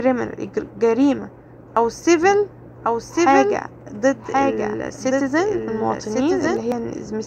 كريمينال جريمة او سيفل حاجة ضد السيتيزن المواطنين اللي هي مثال